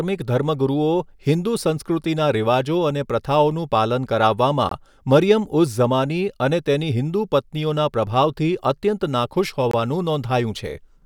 ધાર્મિક ધર્મગુરૂઓ હિન્દુ સંસ્કૃતિના રિવાજો અને પ્રથાઓનું પાલન કરાવવામાં મરિયમ ઉઝ ઝમાની અને તેની હિન્દુ પત્નીઓના પ્રભાવથી અત્યંત નાખુશ હોવાનું નોંધાયું છે.